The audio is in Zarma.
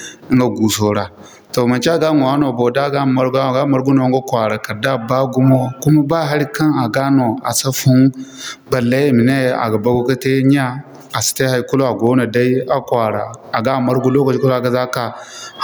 inga guuso ra. To manci a ga ɲwaa no bo, da ga margu a ga margu no inga kwaara kala da baa gumo kuma ba hari kan a ga no asi fun balle i ma ne a ga bagu kate ɲya. A site haykulu a gono day inga kwaara a ga margu lokaci kulu a ga za'ka